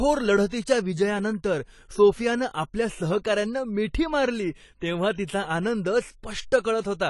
लढतीच्या विजयानंतर सोफियानं आपल्या सहकाऱ्यांना मिठी मारली तेव्हा तिचा आनंद स्पष्ट कळत होता.